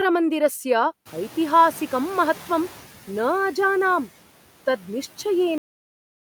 बृहदीश्वरमन्दिरस्य ऐतिहासिकं महत्त्वं न अजानां, तत् निश्चयेन